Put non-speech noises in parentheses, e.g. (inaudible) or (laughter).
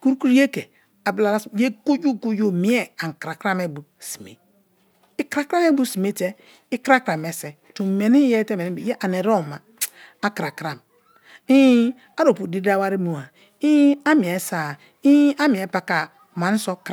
krukru ye ke abilala simi ye goye-goye mie ani krakra nae bo sime (unintelligible) krakra me bo sime te i krakra me se tomi meni iyeri te meni be-e ani erebo ma (noise) akrakram ii a opu diri dawa wari mu a mie sme-a ii a mie paka-a kuma aniso